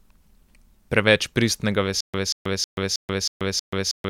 Preveč pristnega